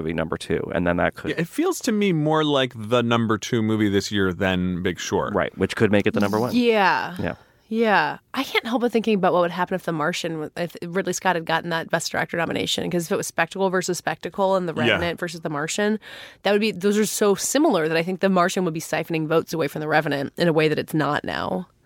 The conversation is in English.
movie. Number two, and then that could. Yeah, it feels to me more like the number two movie this year than Big Short, right? Which could make it the number one. Yeah. Yeah. Yeah. I can't help but thinking about what would happen if The Martian, if Ridley Scott had gotten that Best Director nomination, because if it was Spectacle versus Spectacle and The Revenant yeah. versus The Martian, that would be, those are so similar that I think The Martian would be siphoning votes away from The Revenant in a way that it's not now.